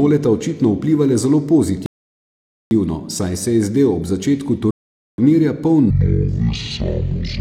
Noleta očitno vplivale zelo pozitivno, saj se je zdel ob začetku turnirja poln nove